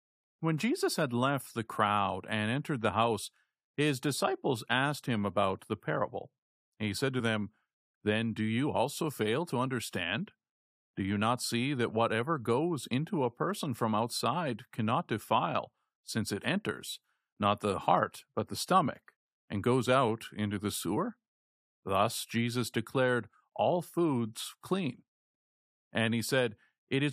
When Jesus had left the crowd and entered the house, his disciples asked him about the parable. He said to them, Then do you also fail to understand? Do you not see that whatever goes into a person from outside cannot defile, since it enters, not the heart, but the stomach, and goes out into the sewer? Thus Jesus declared all foods clean. And he said, It is